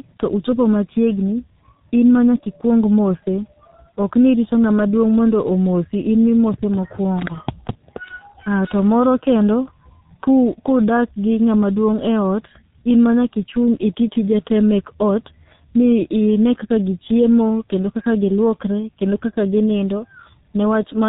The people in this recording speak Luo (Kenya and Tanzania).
to ochopo machiegni, in manyaka ikuong mose ok ni irito ngama duong mondo omosi, in mimose mokuongo. To moro kendo kudak gi ngama duong e ot, in manyaka ichung itii tije tee mek ot, mi ine kaka jii chiemo kendo kaka giluokre kendo kaka ginindo newach